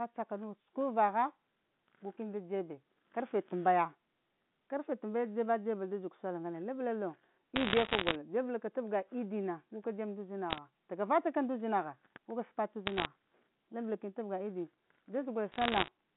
chakanu chuku vaha gukani da jabbe karfe tambaya, karefe tambaya da jebba jebb dow da juguwo salla ngane ediya guka jebbe nda uzinaha tagavatak nda uzinaha guka sapata uzinaha lablakani tabaga edu ja jaugul salla